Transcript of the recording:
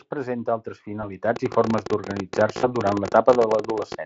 presenta altres finalitats i formes d'organitzar-se durant l'etapa de l'adolescència.